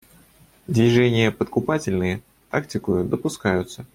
Движения подкупательные тактикою допускаются,